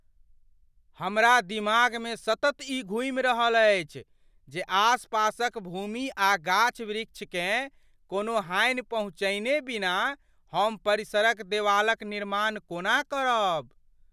हमरा दिमागमे सतत ई घूमि रहल अछि जे आसपासक भूमि आ गाछ वृछकेँ कोनो हानि पहुँचयने बिना हम परिसरक देवालक निर्माण कोना करब?